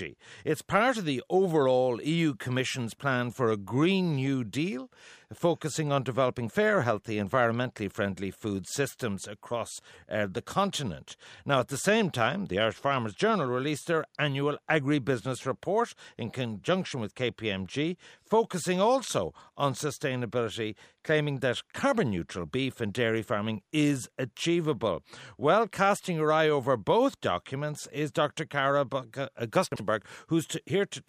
It's part of the overall EU Commission's plan for a Green New Deal, focusing on developing fair, healthy, environmentally friendly food systems across uh, the continent. Now, at the same time, the Irish Farmers Journal released their annual agribusiness report in conjunction with KPMG, focusing also on sustainability, claiming that carbon neutral beef and dairy farming is achievable. Well, casting her eye over both documents is Dr. Cara uh, Augustenborg, who's to, here to